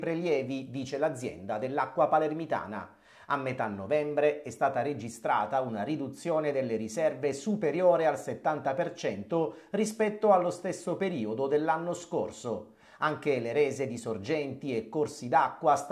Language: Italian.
prelievi, dice l'azienda dell'acqua palermitana. A metà novembre è stata registrata una riduzione delle riserve superiore al 70% rispetto allo stesso periodo dell'anno scorso. Anche le rese di sorgenti e corsi d'acqua